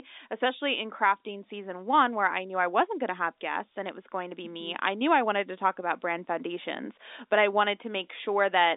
especially in crafting season one, where I knew I wasn't going to have guests and it was going to be me. Mm-hmm. I knew I wanted to talk about brand foundations, but I wanted to make sure that